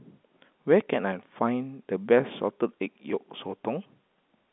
where can I find the best Salted Egg Yolk Sotong